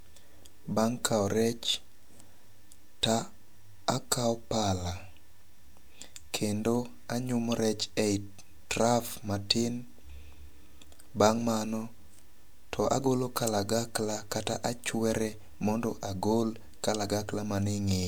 Bang' kaw rech, to akaw pala. Kendo anyumo rech eyi traf matin. Bang' mano, to agolo kalagakla kata achwere mondo agol kalagakla mani e ng'eye